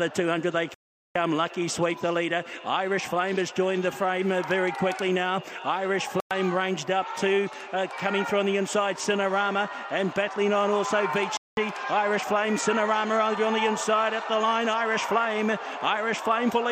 the 200 they come. Lucky sweep the leader. Irish Flame has joined the frame uh, very quickly now. Irish Flame ranged up to uh, coming through on the inside. Sinarahma and battling on also Vici. Irish Flame, Sinarahma over on the inside at the line. Irish Flame. Irish Flame for